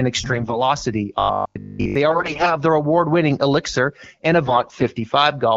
and extreme velocity off the tee. They already have their award winning Elixir and Avant 55 golf